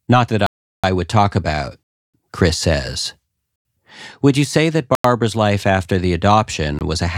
Not that I would talk about, Chris says. Would you say that Barbara's life after the adoption was a